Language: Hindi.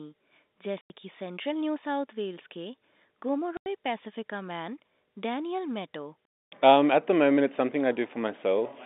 जैसे कि सेंट्रल न्यू साउथ वेल्स के Gomeroi Pasifika man Daniel Mateo Um, at the moment, it's something I do for myself,